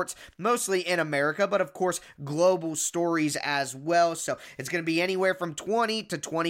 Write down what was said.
mostly in America, but of course, global stories as well. So it's going to be anywhere from 20 to